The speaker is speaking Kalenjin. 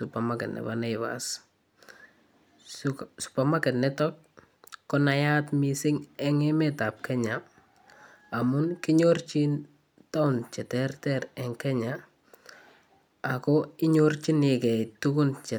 suppermarket nebo naivas supeermarket niton ko nayat missing en emet ab kenya amun kinyorchin town cheterter en kenya ako inyorchinii gee tukuk